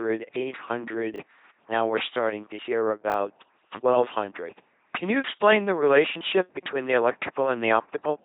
800. Now we're starting to hear about 1200. Can you explain the relationship between the electrical and the optical?